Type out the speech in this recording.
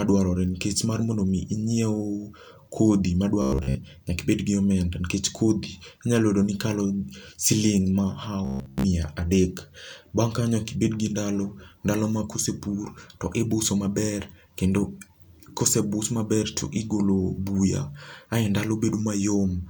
madwarore nikech mar mondo mi nyiew kodhi madwarore nyaka ibed gi omenda nikech kodhi inyalo yudo ni kalo siling' mahawo miya adek. Bang' kanyo nyaka ibed gi ndalo, ndalo ma ka osepur to ibuso maber kendo ka osebus maber to igol buya ae ndalo bedo mayom.